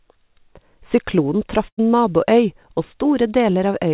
Syklonen traff en naboøy, og store deler av